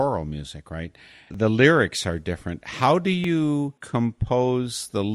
choral music right the lyrics are different how do you compose the